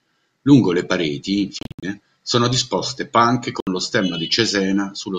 Lungo le pareti, infine, sono disposte panche con lo Stemma di Cesena sullo